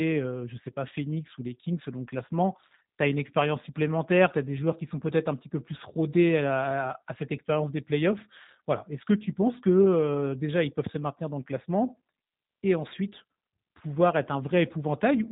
euh, je sais pas, Phoenix ou les Kings selon le classement, tu as une expérience supplémentaire, tu as des joueurs qui sont peut-être un petit peu plus rodés à, cette expérience des playoffs. Voilà. Est-ce que tu penses que euh, déjà ils peuvent se maintenir dans le classement et ensuite pouvoir être un vrai épouvantail